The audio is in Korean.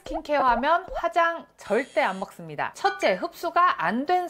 스킨케어하면 화장 절대 안 먹습니다. 첫째, 흡수가 안 된